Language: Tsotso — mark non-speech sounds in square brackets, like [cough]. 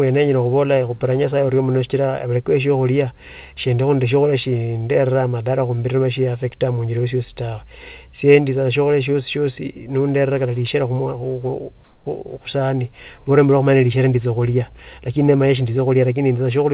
mwene nyala khubora ekhupila nyasaye orio mno sichila elubeka we siokhulia shindukho nesiokhulia shinderera mandhara kumubili inamba chinia affectia muinjila yosi tawe ise ndicha sio khulia syosisyosi noenderera kata lushela [hesitation] khu khu khu khusahani. Norambile ne esiokhula lakini siokhulia